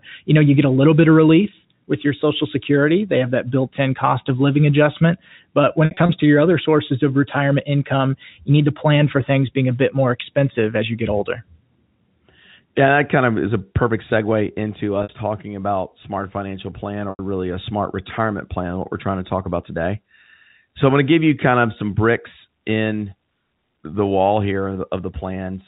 You know, you get a little bit of relief with your Social Security. They have that built in cost of living adjustment. But when it comes to your other sources of retirement income, you need to plan for things being a bit more expensive as you get older. Yeah, that kind of is a perfect segue into us talking about smart financial plan really a smart retirement plan, what we're trying to talk about today. So I'm going to give you kind of some bricks in the wall here of the, plan.